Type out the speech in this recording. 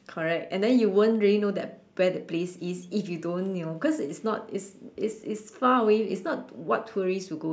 correct and then you won't really know that where that place is if you don't you know cause it's not it's it's it's far away it's not what tourist would go